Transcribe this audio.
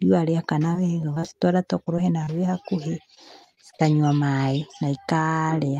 riua rĩakana wega, ũgacitwara tokorwo hena rũĩ hakuhĩ, ikanyua maĩ, na ikarĩa,